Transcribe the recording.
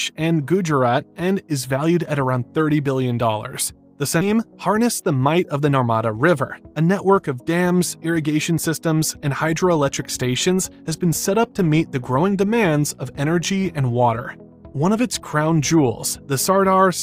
and Gujarat and is valued at around $30 billion. The central aim harness the might of the Narmada River. A network of dams, irrigation systems, and hydroelectric stations has been set up to meet the growing demands of energy and water one of its crown jewels, the Sardar